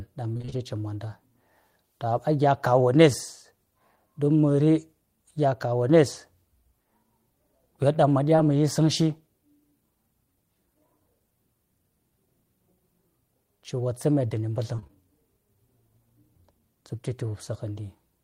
ɗaŋ ma yisaŋ ci monda. a gya kawunes-mari gya kawunnes, gyoɗaŋ ma ɗya ma yisaŋshi, ci wotsamay-dani-mɓalen dzup-sliti-wupsa ngandi.